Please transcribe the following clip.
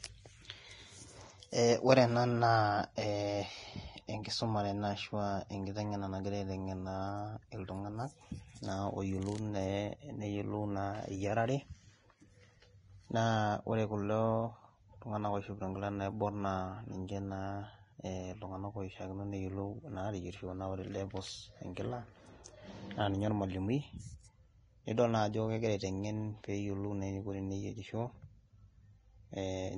Ore ena naa enkisuma ashu enkiteng'ena nagirai aiteng'en iltung'ana pee eyiolou eyiarare naa ore kulo tung'ana oishopito enkilani naibor naa ninche naa loishakino neyiolou ateyierisho naa ore ele puus enkila naa ninye ormalimui nidol naa Ajo kegira aiteng'en eniko teneyierisho enikoo